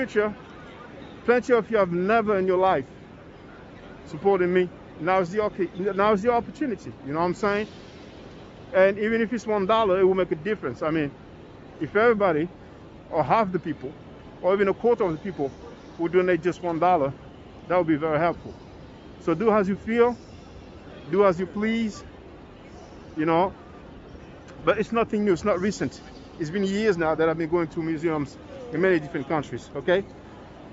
future Plenty of you have never in your life supported me. Now is the okay. Now is the opportunity. You know what I'm saying? And even if it's one dollar, it will make a difference. I mean, if everybody, or half the people, or even a quarter of the people, would donate just one dollar, that would be very helpful. So do as you feel, do as you please. You know, but it's nothing new. It's not recent. It's been years now that I've been going to museums in many different countries. Okay.